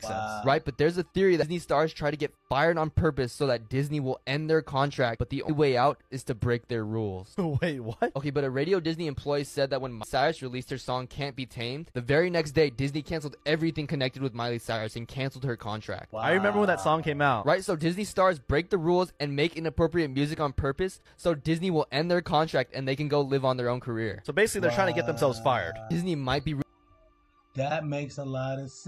wow. sense. Right? But there's a theory that Disney stars try to get fired on purpose so that Disney will end their contract, but the only way out is to break their rules. Wait, what? Okay, but a Radio Disney employee said that when Miley Cyrus released her song Can't Be Tamed, the very next day, Disney canceled everything connected with Miley Cyrus and canceled her contract. Wow. I remember when that song came out. Right, so Disney stars break the rules and make inappropriate music on purpose so Disney will end their contract and they can go live on their own career. So basically, they're trying to get themselves fired. Disney might be. That makes a lot of